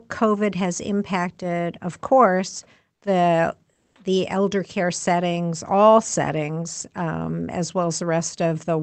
COVID has impacted, of course, the the elder care settings, all settings, um, as well as the rest of the